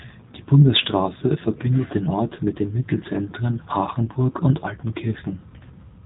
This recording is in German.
Die Bundesstraße verbindet den Ort mit den Mittelzentren Hachenburg und Altenkirchen.